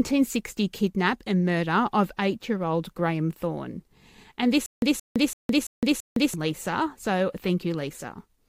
1960 kidnap and murder of eight year old Graham Thorne. And this Lisa, so thank you, Lisa.